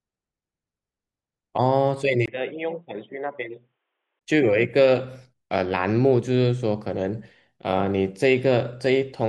哦，所以你的应用程序那边就有一个呃栏目，就是说可能呃你这个这一通